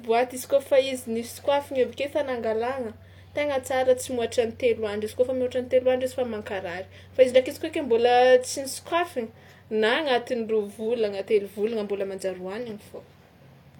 boaty izy kaofa izy nisokoafana aby ke fa nangalagna tegna tsara tsy mihoatra ny telo andro izy kaofa mihoatra ny telo andro izy fa mankaharary fa izy ndraiky izy koa ke mbôla tsy nisokoafina na agnatin'ny roa volagna telo volagna mbola manjary hohanigny fao.